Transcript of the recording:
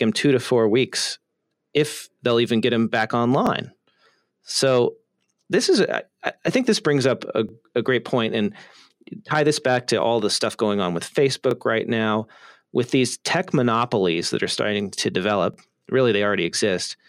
him two to four weeks if they'll even get him back online. So this is, I, I think, this brings up a, a great point, and tie this back to all the stuff going on with Facebook right now with these tech monopolies that are starting to develop, really they already exist.